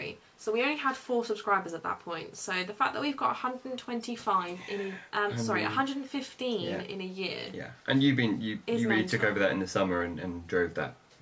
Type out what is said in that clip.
So we only had four subscribers at that point. So the fact that we've got 125 in, um, um sorry, 115 yeah. in a year. Yeah, and you've been you you really took over that in the summer and, and drove that